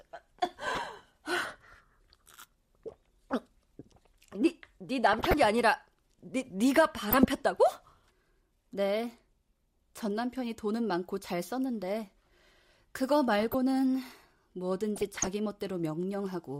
네 남편이 아니라 네, 네가 바람 폈다고? 네. 전 남편이 돈은 많고 잘 썼는데 그거 말고는 뭐든지 자기 멋대로 명령하고